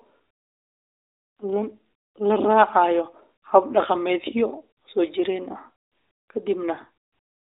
la raacayo hab dhaqameedyo soo jireen ah, kadibna